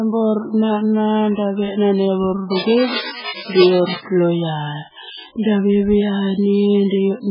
ba urutmatna davep nani urnarguitl de urtluqia. Savip yiani ye de utman